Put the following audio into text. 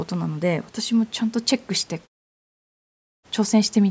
となので私もちゃんとチェックして挑戦してみた